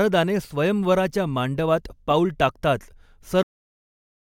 नारदाने स्वयंवराच्या मांडवात पाऊल टाकताच सर्व